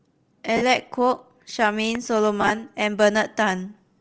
Alec Kuok Charmaine Solomon and Bernard Tan